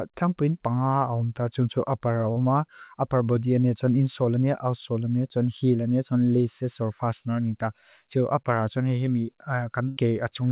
panga aunda tun tsu aparauma. Aparabodia ne tun insolone, ausolone, tun hilone, tun laces or fastener ni ta. Tsu apara tun hihimi kan ke achunglam